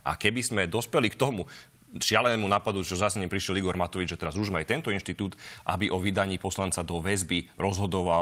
A keby sme dospeli k tomu, šialenému napadu, čo zase prišiel Igor Matovič, že teraz už aj tento inštitút, aby o vydaní poslanca do väzby rozhodoval